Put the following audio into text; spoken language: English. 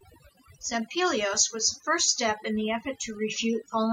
Zampelios was the first step in the effort to refute